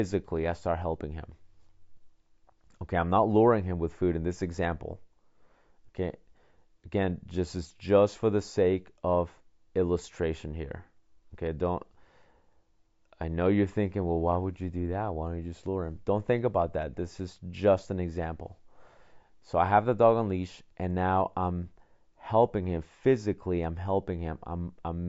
Physically, I start helping him. Okay, I'm not luring him with food in this example. Okay, again, this is just for the sake of illustration here. Okay, don't. I know you're thinking, well, why would you do that? Why don't you just lure him? Don't think about that. This is just an example. So I have the dog on leash, and now I'm helping him physically. I'm helping him. I'm I'm